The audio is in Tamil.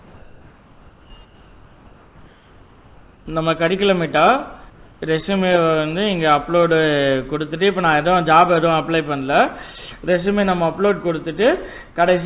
நம்ம கரிக்குலமிட்டா ரெஸ்யூமே வந்து இங்கே அப்லோடு கொடுத்துட்டு இப்போ நான் எதுவும் ஜாப் எதுவும் அப்ளை பண்ணல ரெஸ்யூமே நம்ம அப்லோட் கொடுத்துட்டு கடைசியில்